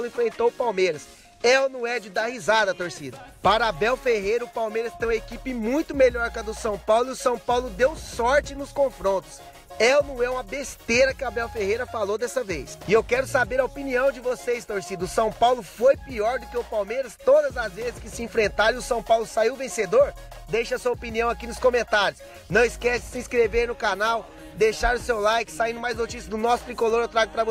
enfrentou o Palmeiras. É ou não é de dar risada, torcida? Para Abel Ferreira, o Palmeiras tem uma equipe muito melhor que a do São Paulo e o São Paulo deu sorte nos confrontos. É ou não é uma besteira que Abel Ferreira falou dessa vez? E eu quero saber a opinião de vocês, torcida. O São Paulo foi pior do que o Palmeiras todas as vezes que se enfrentaram e o São Paulo saiu vencedor? Deixa a sua opinião aqui nos comentários. Não esquece de se inscrever no canal, deixar o seu like, saindo mais notícias do nosso tricolor eu trago para